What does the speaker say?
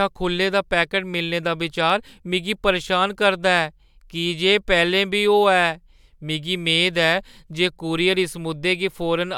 खुʼल्ले दा पैकट मिलने दा बिचार मिगी परेशान करदा ऐ की जे एह् पैह्‌लें बी होआ ऐ; मिगी मेद ऐ जे कूरियर इस मुद्दे गी फौरन